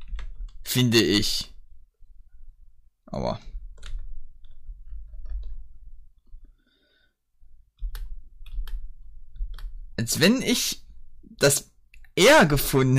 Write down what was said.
Finde ich. Aber. Als wenn ich das eher gefunden